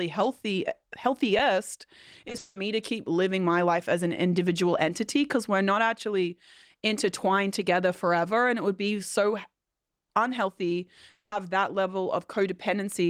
healthy healthiest is for me to keep living my life as an individual entity cuz we're not actually intertwined together forever and it would be so unhealthy have that level of codependency